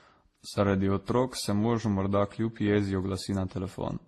Zaradi otrok se možu morda kljub jezi oglasi na telefon.